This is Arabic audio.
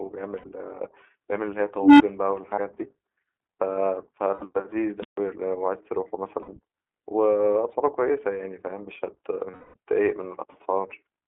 وبيعمل آه، بيعمل اللي هي طواجن بقى والحاجات دي ف- فلذيذ قوي لو عايز تروحه مثلا وأسعاره كويسة يعني فاهم مش هت مش هتتضايق من الأسعار